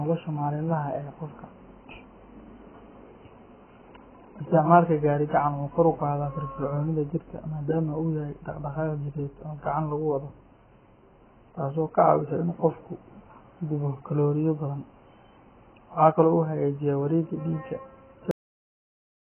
nolosha malin laha ee qofka. Isticmalka gari gacan wuxu kor uqadaa firifrconida jirka madam uu yahay daqdaqaaq jireed oo gacan lagu wado taaso kacawiso in u qofku gubo kalorio badan. Waxa kale u hagajiya warega diiga isago